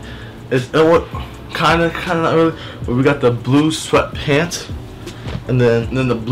It's it, kind of, kind of not really, but we got the blue sweatpants and then and then the blue